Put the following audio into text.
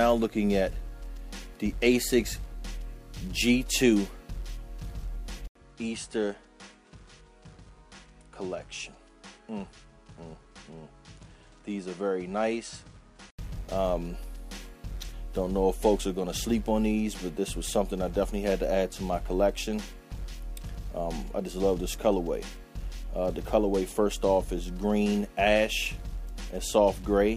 now looking at the Asics GT-II Easter collection. Mm, mm, mm. These are very nice. Um, don't know if folks are going to sleep on these, but this was something I definitely had to add to my collection. Um, I just love this colorway. Uh, the colorway, first off, is green, ash, and soft gray.